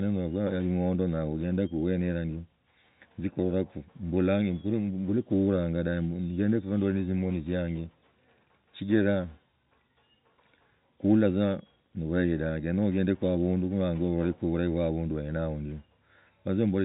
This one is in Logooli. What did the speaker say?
nenyola ling’ombe, nyara kugendaku ebwene ila ndyo nzi kulolaks mbslaani mbula kuulanga dabe gendeks nilola ni temoni tziange sigilaa kssla tzo kebslahi daba knenya ogendeko absnds nololeks obilahi busa abundu wenje hoho nzi mbalanga